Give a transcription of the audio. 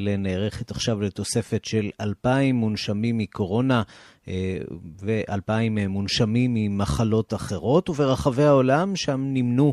נערכת עכשיו לתוספת של 2,000 מונשמים מקורונה. אה, ו-2,000 אה, מונשמים ממחלות אחרות, וברחבי העולם שם נמנו